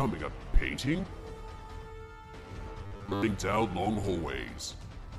Becoming a painting? Running down long hallways.